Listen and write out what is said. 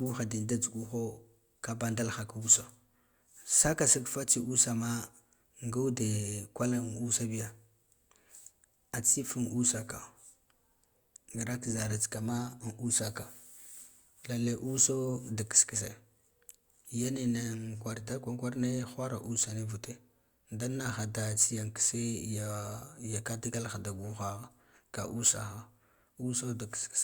jhagu ka baldalha ka usa saka fatsi usama nga use kalusa biya a tsif an usaka grak zara tsikama an usaka lalle uso dik kiss kise yen ina kwar itar kwaran kwarane dan naha tsigen kiss ga ka digalha da guhaha ka usa dik kiss